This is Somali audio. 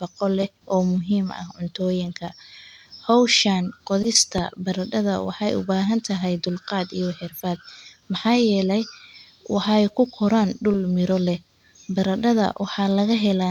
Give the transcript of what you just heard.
nafaqo leh oo muhiim ah cuntooyinka. Hawshaan, qodista baradhada waxay u baahan tahay dulqaad iyo xirfaad. Maxaa yeelay, waxaay ku koraan dhul miro leh. Baradhada waxaa laga helaa